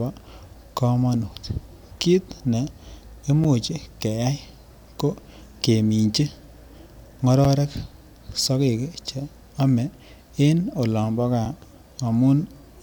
komonut kit ne Imuch keyai ko keminchi ngororek sogek Che Amee en olon bo gaa amun